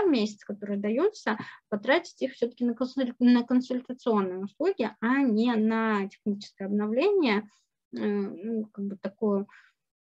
в месяц, которые даются, потратить их все-таки на, консуль... на консультационные услуги, а не на техническое обновление, э, ну, как бы такую